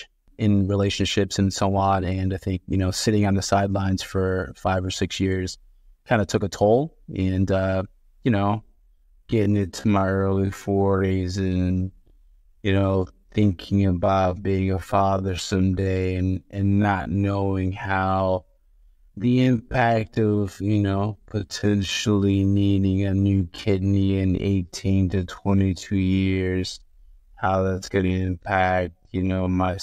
in relationships and so on. And I think, you know, sitting on the sidelines for five or six years kind of took a toll. And uh, you know, getting into my early 40s and, you know, thinking about being a father someday and, and not knowing how the impact of, you know, potentially needing a new kidney in 18 to 22 years, how that's going to impact, you know,